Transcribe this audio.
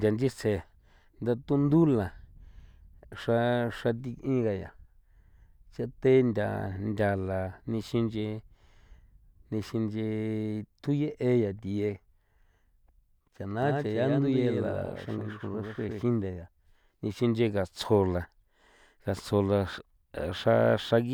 ntha nchitsje ndatundu la xra xra thiꞌin ga ya cha te ntha ntha la nixin nchi nixin nchi thuye eya thiye tse na nche ya ndu ye la xrangi xro rexrin jinde ya ixin nche gatsjo la gatsjo la xra xra